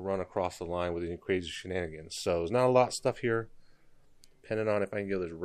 run across the line with any crazy shenanigans. So there's not a lot of stuff here. Depending on if I can kill this